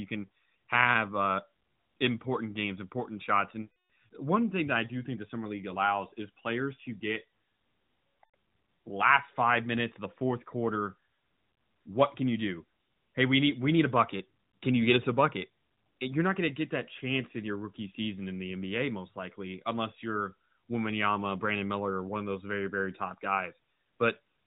You can have uh, important games, important shots. And one thing that I do think the summer league allows is players to get last five minutes of the fourth quarter. What can you do? Hey, we need we need a bucket. Can you get us a bucket? You're not going to get that chance in your rookie season in the NBA, most likely, unless you're Wembanyama, Brandon Miller, or one of those very very top guys. But